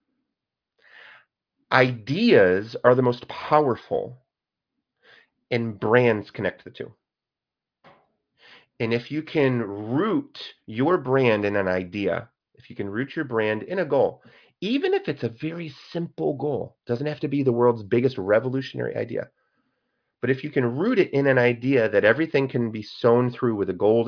Ideas are the most powerful, and brands connect the two. And if you can root your brand in an idea, if you can root your brand in a goal, even if it's a very simple goal, doesn't have to be the world's biggest revolutionary idea. But if you can root it in an idea that everything can be sewn through with a golden